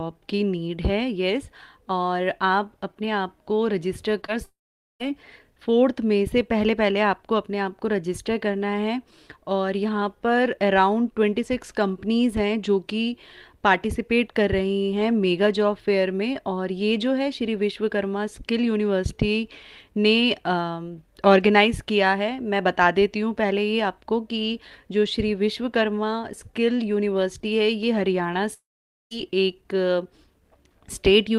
job की need है yes और आप अपने आप को रजिस्टर कर हैं फोर्थ में से पहले पहले आपको अपने आप को रजिस्टर करना है और यहाँ पर अराउंड 26 कंपनीज़ हैं जो कि पार्टिसिपेट कर रही हैं मेगा जॉब फेयर में और ये जो है श्री विश्वकर्मा स्किल यूनिवर्सिटी ने ऑर्गेनाइज़ किया है मैं बता देती हूँ पहले ये आपको कि जो श्री विश्वकर्मा स्किल यूनिवर्सिटी है ये हरियाणा एक स्टेट